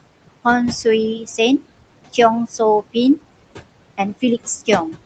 Hon Sui Sen Cheong Soo Pieng and Felix Cheong